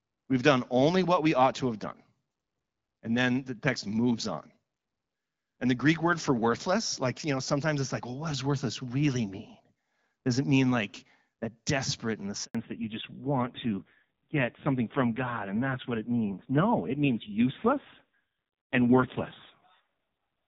We've done only what we ought to have done. And then the text moves on. And the Greek word for worthless, like, you know, sometimes it's like, well, what does worthless really mean? Does it mean like that desperate in the sense that you just want to get something from God and that's what it means? No, it means useless, and worthless.